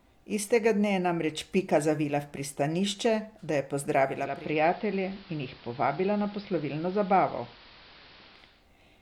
Istega dne je namreč Pika zavila v pristanišče, da je pozdravila prijatelje in jih povabila na poslovilno zabavo.